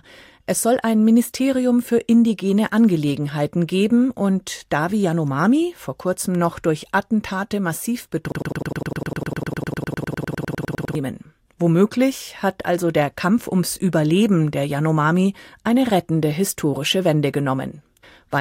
Es soll ein Ministerium für indigene Angelegenheiten geben und Davi Yanomami, vor kurzem noch durch Attentate massiv bedroht, übernehmen. Womöglich hat also der Kampf ums Überleben der Yanomami eine rettende historische Wende genommen.